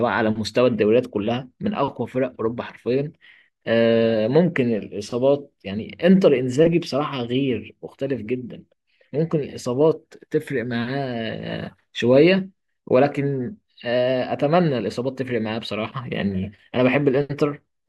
على مستوى الدوريات كلها من اقوى فرق اوروبا حرفيا آه، ممكن الاصابات يعني انتر انزاجي بصراحه غير مختلف جدا ممكن الاصابات تفرق معاه آه، شويه ولكن آه، اتمنى الاصابات تفرق معاه بصراحه يعني انا بحب الانتر